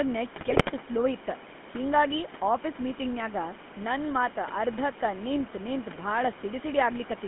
Internet ಕೆಟ್‌ slow ಇತ್ತ ಹಿಂಗಾಗಿ ಆಫೀಸ್‌ ಮೀಟಿಂಗ್‌ನ್ಯಾಗ ನನ್‌ ಮಾತ ಅರ್ಧಕ್ಕ ನಿಂತ್ ನಿಂತ್ ಭಾಳ ಸಿಡಿಸಿಡಿ ಆಗ್ಲಿಕತ್ತಿತ್ತು.